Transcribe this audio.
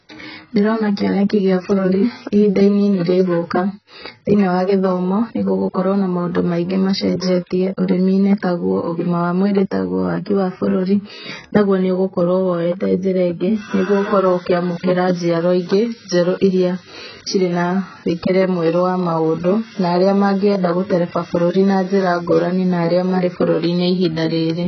Ndĩrona kĩoneki gĩa bũrũri ihinda inini rĩgũka, thĩiniĩ wa gĩthomo nĩgũgũkorwo na maũndũ aingĩ macenjetie, ũrĩmi-inĩ taguo, ũgima wa mwĩrĩ taguo, waki wa bũrũri naguo nĩũgũkorwo woete njĩra ĩngĩ, nĩguo ũkorwo ũkĩamũkĩra njĩarwa ingĩ njerũ iria cirĩ na mwĩkĩre mwerũ wa maũndũ, na arĩa mangĩenda gũtereba bũrũri na njĩra ngũrani na arĩa marĩ bũrũri-inĩ ihinda rĩrĩ.